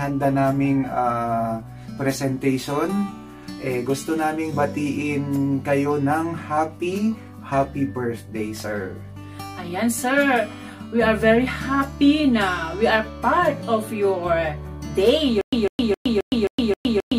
inihanda naming uh, presentation, eh, gusto naming batiin kayo ng happy, happy birthday, sir. Ayan, sir. We are very happy na we are part of your day, your